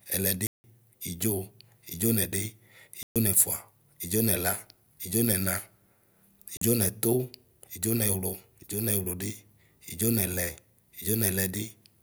ɛlɛdi idzo, idzonɛdɔ idzonɛfua, idzonɛla, idzonɛna, idzo nɛtu, idzonɛwlʋ. idzonɛwlʋdɔ, idzonɛlɛ, idzonɛlɛdɔ,